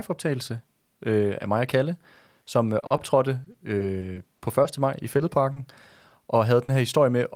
live-optagelse øh, af mig og Kalle, som øh, optrådte øh, på 1. maj i Fælledparken, og havde den her historie med